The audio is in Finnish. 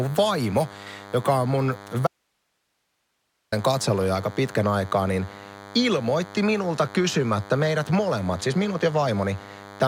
mun vaimo, joka on mun suhteen katsellut aika pitkän aikaa, niin ilmoitti minulta kysymättä meidät molemmat, siis minut ja vaimoni,